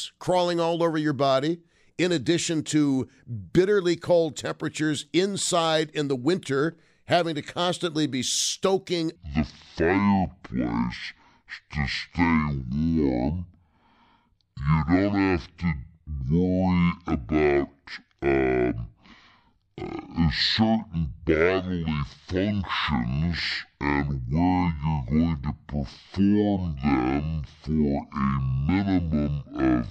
crawling all over your body, in addition to bitterly cold temperatures inside in the winter, having to constantly be stoking the fireplace to stay warm. You don't have to worry about um, uh, certain bodily functions and where you're going to perform them for a minimum of